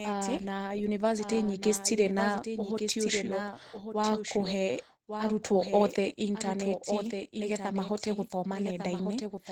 na yunivasĩtĩ nyingĩ citirĩ na ũhoti ũcio wa kũhe arutwo othe intaneti nĩgetha mahote gũthoma